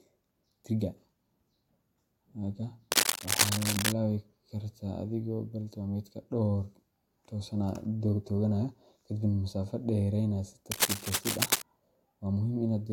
trigger. Waxaad bilaabi kartaa adigoo bartilmaameedka dhow u tooganaya, kadibna masaafo dheeraynaya si tartiib tartiib ah. Waa muhiim inaad